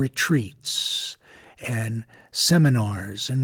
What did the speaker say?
retreats and seminars and